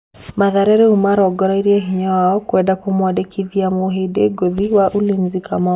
Mathare rĩu marongoreirie hinya wao kwenda kũmwandĩkithia mũhĩndi ngũthi wa Ulinzi Kamau.